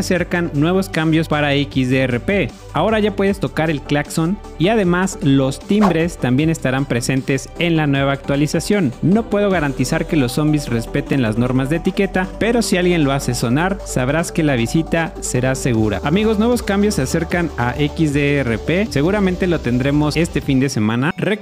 acercan nuevos cambios para XDRP. Ahora ya puedes tocar el claxon y además los timbres también estarán presentes en la nueva actualización. No puedo garantizar que los zombies respeten las normas de etiqueta, pero si alguien lo hace sonar, sabrás que la visita será segura. Amigos, nuevos cambios se acercan a XDRP, seguramente lo tendremos este fin de semana.